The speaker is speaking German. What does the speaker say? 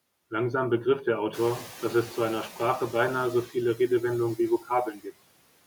Langsam begriff der Autor, dass es zu einer Sprache beinahe so viele Redewendungen wie Vokabeln gibt.